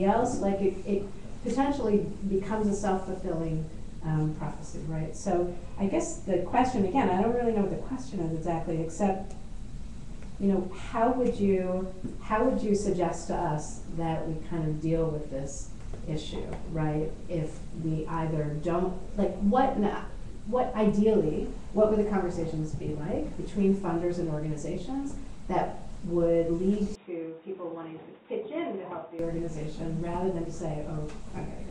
else, like it, it potentially becomes a self-fulfilling um, prophecy, right? So I guess the question, again, I don't really know what the question is exactly, except, you know, how would you, how would you suggest to us that we kind of deal with this issue, right? If we either don't, like, what not, what ideally, what would the conversations be like between funders and organizations that would lead to people wanting to pitch in to help the organization rather than to say, oh, I gotta